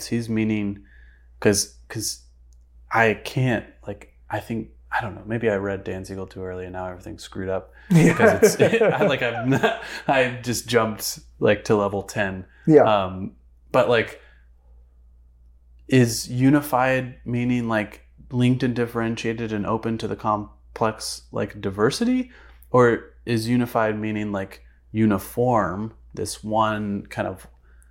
he's meaning because because I can't like I think I don't know. Maybe I read Dan Siegel too early, and now everything's screwed up because it's I, like i have I just jumped like to level ten. Yeah. Um, but like is unified meaning like linked and differentiated and open to the complex like diversity or is unified meaning like uniform this one kind of